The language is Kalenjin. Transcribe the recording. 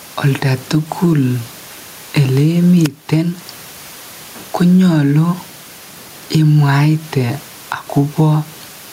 oldaukul elemiten konyolu imwit akobo